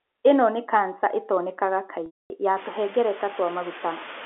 Ĩno nĩ kanca ĩtonekaga kaingĩ ya tũhengereta twa maguta.